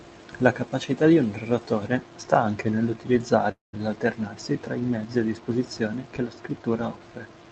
La capacità di un narratore sta anche nell'utilizzare nell'alternarsi tra i mezzi a disposizione che la scrittura offre.